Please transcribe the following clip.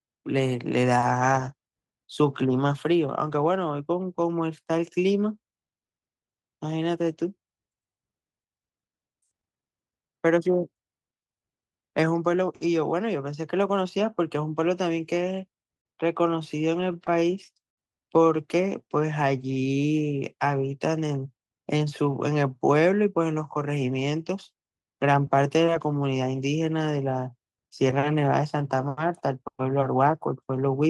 le, le da su clima frío. Aunque bueno, hoy con cómo está el clima, imagínate tú. Pero sí, Es un pueblo, y yo, bueno, yo pensé que lo conocía porque es un pueblo también que es reconocido en el país porque pues allí habitan en, en su, en el pueblo y pues en los corregimientos gran parte de la comunidad indígena de la Sierra Nevada de Santa Marta, el pueblo Arhuaco, el pueblo